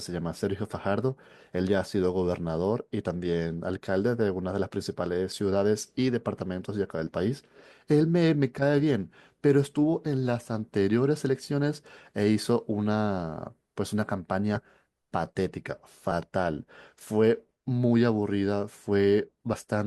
se llama Sergio Fajardo. Él ya ha sido gobernador y también alcalde de una de las principales ciudades y departamentos de acá del país. Él me, me cae bien pero estuvo en las anteriores elecciones e hizo una, pues una campaña patética, fatal. Fue muy aburrida, fue